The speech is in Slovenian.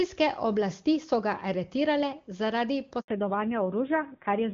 Gruzijske oblasti so ga aretirale zaradi posedovanja orožja, kar je